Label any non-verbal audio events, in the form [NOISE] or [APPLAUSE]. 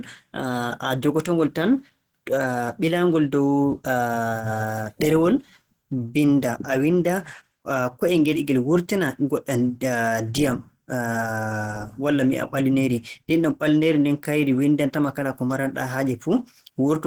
A jogoto-ngol tan, ɓilaa-ngol [HESITATION] dow ɗerewol a winnda. A winnda ko'el ngel e ngel wurtina goɗɗam [HESITATION] ndiyam [HESITATION] walla mi wi'a ɓalineeri. Ndinɗon ɓalineeri ndin kayri winndanta ma kala ko maran-ɗaa haaje fuu, wurtoo